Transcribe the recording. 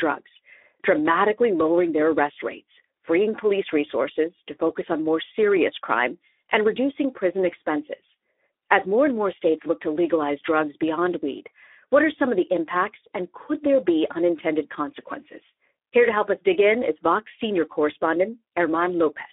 drugs, dramatically lowering their arrest rates, freeing police resources to focus on more serious crime, and reducing prison expenses. As more and more states look to legalize drugs beyond weed, what are some of the impacts and could there be unintended consequences? Here to help us dig in is Vox senior correspondent German Lopez.